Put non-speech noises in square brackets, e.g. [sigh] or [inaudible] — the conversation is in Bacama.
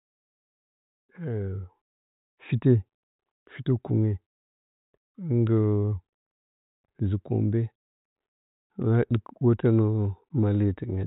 [hesitation] fite fitə kunge hɨn gə ji-kombe na ɗɨk hətə nə malerite a